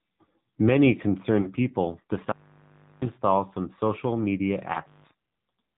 Many concerned people uninstall some social media apps.